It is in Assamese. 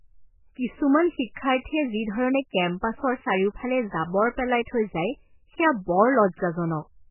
কিছুমান শিক্ষাৰ্থীয়ে যি ধৰণে কেম্পাছৰ চাৰিওফালে জাবৰ পেলাই থৈ যায় সেয়া বৰ লজ্জাজনক।